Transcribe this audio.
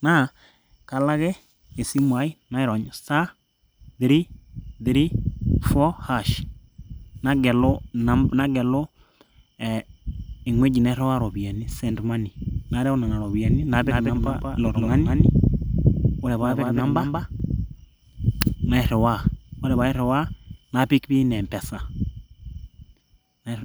naa kalo ake esimu ai nairony *334# nagelu eng'ueji nairriwaa iropiyiani send money narew nena ropiyiani napik inamba ilo tung'ani ore paapik inamba nairriwaa ore paairriwa napik pin e mpesa